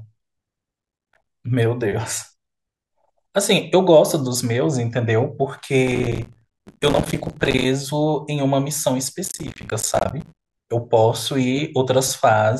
meu Deus. Assim, eu gosto dos meus, entendeu? Porque eu não fico preso em uma missão específica, sabe? Eu posso ir outras fases